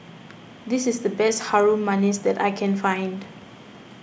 this is the best Harum Manis that I can find